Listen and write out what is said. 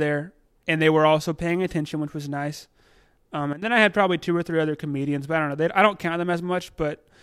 there, and they were also paying attention, which was nice. Um, and then I had probably two or three other comedians, but I don't know. They, I don't count them as much, but